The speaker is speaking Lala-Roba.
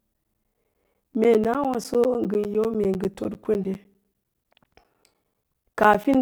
mee nawaso ngən yau ngə tod kwenɗe, kaafin